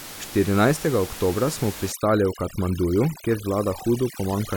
Štirinajstega oktobra smo pristali v Katmanduju, kjer vlada hudo pomanjkanje